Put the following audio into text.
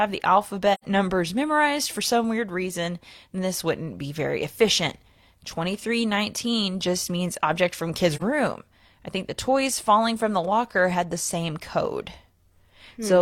have the alphabet numbers memorized for some weird reason, then this wouldn't be very efficient. 2319 just means object from kid's room. I think the toys falling from the locker had the same code. Hmm.